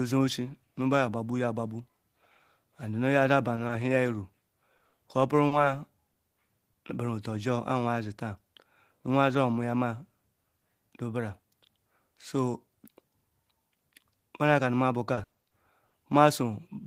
osuoshe nu be ya agbagbuyagbugbu and nu ya ya abe nu ahuaya uru, nu oburu nwaa beru otu ojor kpu ahuɛ ndi taan nu ahua ya omoya maɛ ruu bran, so nhe oyu kanu moyɛ buku, maa su